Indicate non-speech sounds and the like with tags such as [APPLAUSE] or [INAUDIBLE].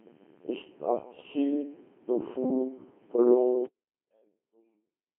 [UNINTELLIGIBLE] dofu Pulao and Hummu